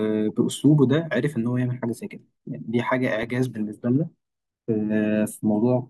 وباسلوبه ده عرف ان هو يعمل حاجه زي كده يعني دي حاجه اعجاز بالنسبه لنا في في موضوع